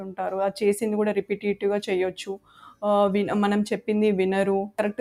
చేస్తుంటారు అది చేసింది కూడా రిపీటేటివ్గా చేయొచ్చు విన మనం చెప్పింది వినరు కరెక్ట్గా